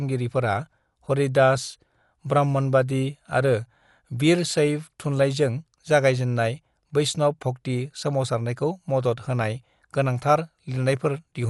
फरायसंगिरिफोरा हरिदास, ब्राह्मणबादी आरो वीरशैव थुनलाइजों जागायजेननाय बैष्णव भक्ति सोमावसारनायखौ मदद होनाय गोनांथार लिरनायफोर